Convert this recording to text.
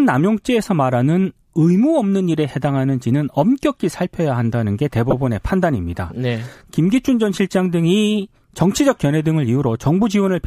남용죄에서 말하는 의무 없는 일에 해당하는지는 엄격히 살펴야 한다는 게 대법원의 판단입니다. 네. 김기춘 전 실장 등이 정치적 견해 등을 이유로 정부 지원을